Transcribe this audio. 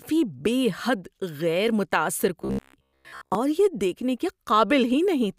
بے حد غیر متاثر کن تھی اور یہ دیکھنے کے قابل ہی نہیں